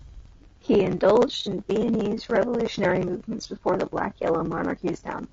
He indulged in Viennese revolutionary movements before the black-yellow monarchy's downfall.